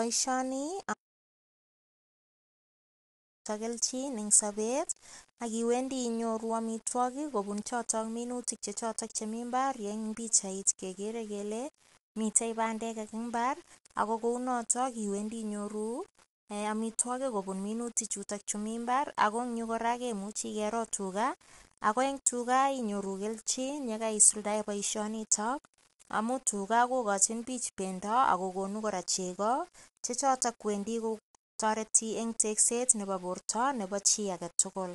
boisioni kelchin eng sobet ak iwendi inyoru amitwokik kobun chotok minutik chechoto chemi imbaar, ye eng pichait kegeere kele mitei bandek eng imbaar ako kounotok iwendi inyoru amitwokik kobun minutik chutokchu mi imbaar. Ako eng yu kora, kemuchi kero tuga, ako eng tuga inyoru kelchin ye kaisuldae boisionitok amun tuga kokochin biik pendo ako kokonu kora chego chechoto wendi kotoreti eng tekset nebo borto nebo chi age tugul.